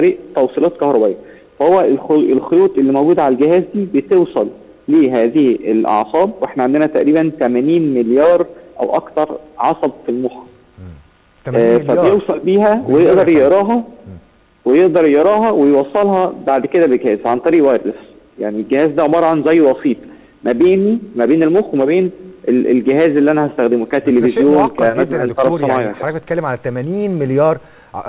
طريق توصيلات كهربائيه فهو الخيوط اللي موجوده على الجهاز دي بتوصل لهذه الاعصاب واحنا عندنا تقريبا 80 مليار او اكثر عصب في المخ آه, آه، فبيوصل بيها ويقدر يقراها ويقدر يراها ويوصلها بعد كده بجهاز عن طريق وايرلس يعني الجهاز ده عباره عن زي وسيط ما بيني ما بين المخ وما بين الجهاز اللي انا هستخدمه كتلفزيون معقد جدا يا دكتور يعني حضرتك بتتكلم على 80 مليار آه،